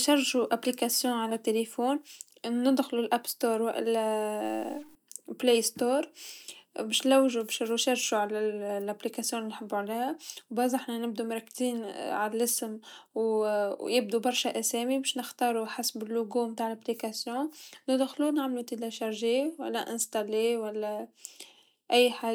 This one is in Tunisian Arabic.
نحملو تطبيق على التيليفون ندخلو أب ستور و إلا بلاي ستور باش لوجو باش نبحثو على تطبيق لنحبو عليها، بازا حنا نبدو مركزين على لإسم و يبدو برشا أسامي باش نختارو حسب اللوغو نتع التطبيق، ندخلو نعملو تحميل و لا أي حاجه